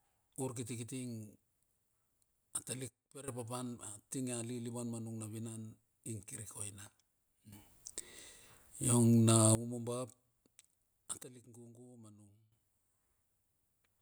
urkiti kiti. A talik perepopana tinge alilivan ma nung na vunana ing kir ikoina. Iong na umumbap atalik gugu ma nung